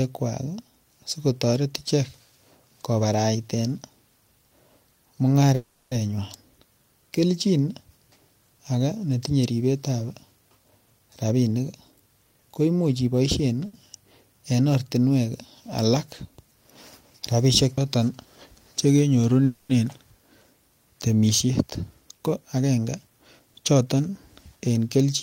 rabisiekwak asi kotoret ichek kobaraiten mungarenywa keljin age ne tinye ribetab rabinik ko Imuch iboisien en ortinwek alak rabisiek choton Che kenyorunen temisiet ko agenge choton en kelchin